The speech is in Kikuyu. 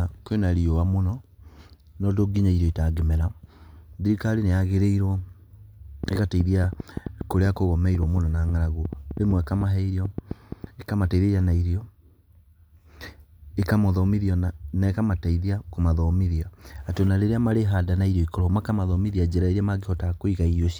kwĩna riũwa mũno, na ũndũ nginya irio itangĩmera, thirikari nĩyagĩrĩirwo ĩgataithia kũrĩa kũgũmĩirwo mũno na ng'aragu. rĩmwe ĩkamahe irio, ĩkamataithĩrĩria na irio, ĩkamathomithia, na ĩkamataithia kũmathomithia atĩ rĩrĩa marĩhanda na irio ikorwo, makamathomithia njĩra iria mangĩhota kũiga irio